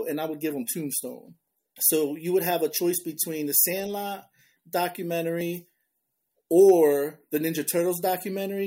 and I would give them Tombstone. So you would have a choice between the Sandlot documentary or the Ninja Turtles documentary